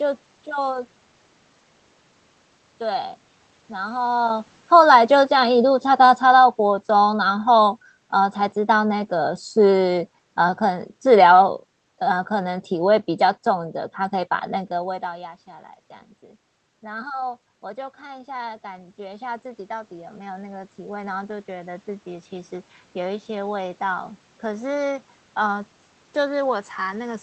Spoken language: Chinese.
就就对，然后后来就这样一路插插插到国中，然后呃才知道那个是呃可能治疗呃可能体味比较重的，它可以把那个味道压下来这样子。然后我就看一下，感觉一下自己到底有没有那个体味，然后就觉得自己其实有一些味道，可是呃，就是我查那个